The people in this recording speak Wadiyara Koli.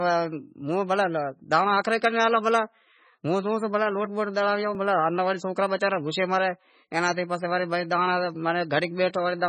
ہوں زائوں لوڈ بوڈ دڑائے آواں سوکراں وسارا بہوکھیں مریں وڑے گھریں بیٹھو تو